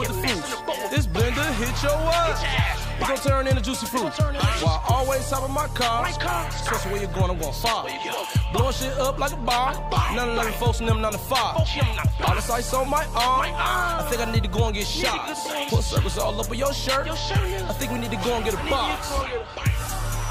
with the fools. It's gonna turn into juicy fruit. While I always top of my car. Especially where you're going, I'm going far. Blowing shit up like a bar. None of them folks, them none of five. All this ice on my arm. I think I need to go and get shots. Put circles all up on your shirt. I think we need to go and get a box.